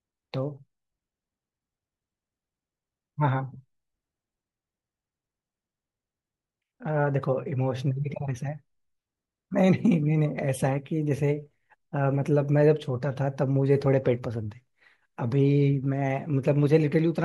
तो हाँ हाँ अ, देखो इमोशनली का ऐसा है नहीं नहीं नहीं नहीं ऐसा है कि जैसे अ, मतलब मैं जब छोटा था तब मुझे थोड़े पेट पसंद थे अभी मैं मतलब मुझे लिटरली उतना